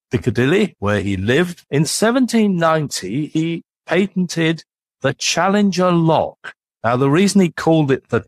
Piccadilly, where he lived. In 1790, he patented the Challenger lock. Now, the reason he called it the